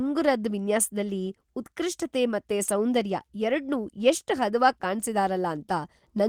ಉಂಗುರದ್ ವಿನ್ಯಾಸ್ದಲ್ಲಿ ಉತ್ಕೃಷ್ಟತೆ ಮತ್ತೆ ಸೌಂದರ್ಯ ಎರಡ್ನೂ ಎಷ್ಟ್ ಹದವಾಗ್‌ ಕಾಣ್ಸಿದಾರಲ ಅಂತ